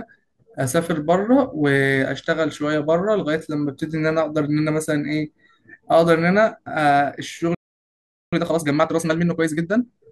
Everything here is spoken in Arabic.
اسافر بره واشتغل شوية بره لغاية لما ابتدي ان انا اقدر ان انا مثلا ايه اقدر ان انا آه الشغل ده خلاص جمعت راس مال منه كويس جدا